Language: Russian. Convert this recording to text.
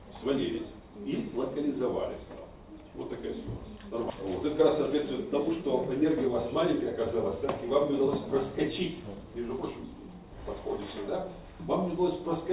свалились. И локализовались там. Вот такая ситуация. Нормально, Вот. Это как раз соответствует тому, что энергия у вас маленькая оказалась, так и вам не удалось проскочить. Между прочим, подходите сюда. Вам не удалось